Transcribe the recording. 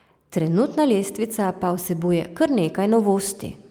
Trenutna lestvica pa vsebuje kar nekaj novosti.